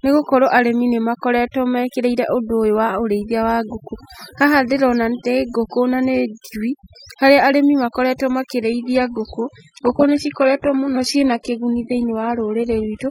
nĩ gũkorwo arĩmi nĩ makoretwo mekĩrĩire ũndũ ũyũ wa ũrĩithia wa ngũkũ. Haha ndĩrona nĩ ngũkũ na nĩ njui, harĩa arĩmi makoretwo makĩrĩithia ngũkũ. Ngũkũ nĩ cikoretwo mũno ciĩna kĩguni thĩinĩ wa rũrĩrĩ ruitũ,